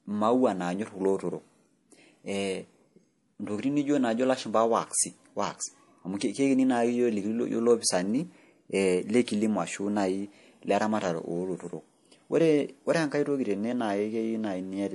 maua naanyorr kulootorok ee intokitin nijo naajo lashumba waksi wax amu keini naake yiok eliki iyiook ilopisani ee le kilimo ashu nai leramatare oolotorok. Ore engai toki teke naake keyiu naai niata